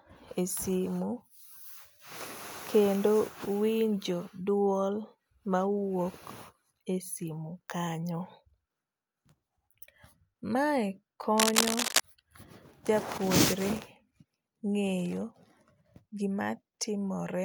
e simo kendo winjo duol mawuok e simo kanyo. Mae konyo japuonjre ng'eyo gima timore